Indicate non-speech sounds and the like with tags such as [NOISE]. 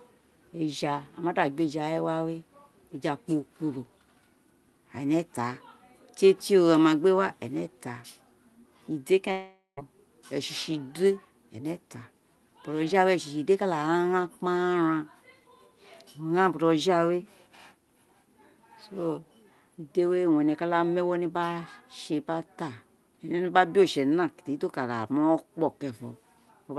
eja, ama da gbé wé wa wé éja kporo kporo, eme táà, tiétié [NOISE] ro ar ma gbé wa ẹnẹ táà, idé esiso idé ene táà, bo joghawé esiso idé ka dáà ghan kpamran, ghan bojoghawé so idé owun ẹnẹ ka da mu ẹwọ ni gba [NOISE] ṣe gbata, mo no ré gba be oritse now toro di o ka mo kpo. kékéré, o